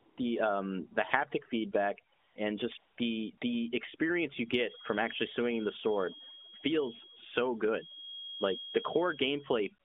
the um, the haptic feedback and just the the experience you get from actually swinging the sword feels so good like the core gameplay